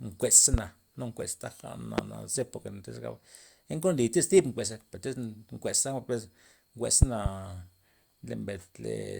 mkueza'na nu mkuez taja na- na nzeb poke tiz gab, ngenkuanli iz zip nkuez per tiz nkueza, njwe'zana le bed le